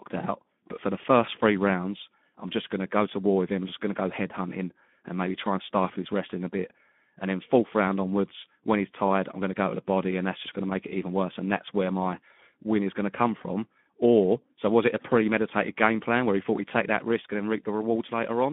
knocked out, but for the first three rounds, I'm just going to go to war with him, I'm just going to go headhunting and maybe try and stifle his resting a bit. And then fourth round onwards, when he's tired, I'm going to go to the body and that's just going to make it even worse. And that's where my win is going to come from. Or, so was it a premeditated game plan where he thought he'd take that risk and then reap the rewards later on?